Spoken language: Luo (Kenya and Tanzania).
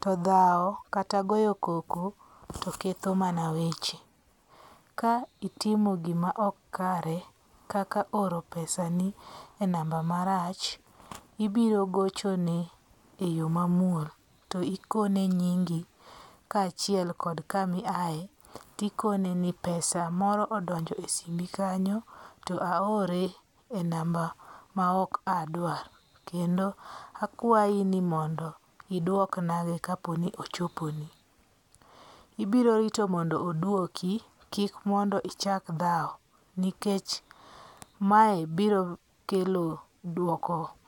To dhawo kata goyo koko to ketho mana weche. Ka itimo gima ok kare kaka oro pesani e namba marach ibirogochone e yo mamuol to ikone nyingi ka achiel kod kama iaye tikone ni pesa moro odonje e simbi kanyo to aore e namba ma ok adawar. Kendo akwayi ni mondo idwoknagi ka po ni ochoponi. Ibiro rito mondo oduoki. Kik mondo ichak dhawo nikech mae biro kelo dwoko